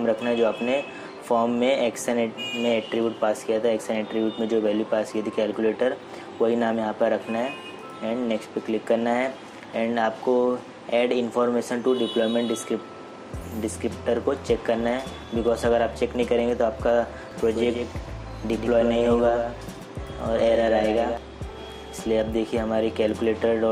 रखना है जो आपने फॉर्म में एक्शन में एट्रीब्यूट पास किया था एक्शन एट्रीब्यूट में जो वैल्यू पास की थी कैलकुलेटर वही नाम यहाँ पर रखना है एंड नेक्स्ट पे क्लिक करना है एंड आपको add information to deployment डिस्क्रिप descriptor को चेक करना है बिकॉज अगर आप चेक नहीं करेंगे तो आपका प्रोजेक्ट डिप्लॉय नहीं होगा और एरर आएगा इसलिए अब देखिए हमारी कैलकुलेटर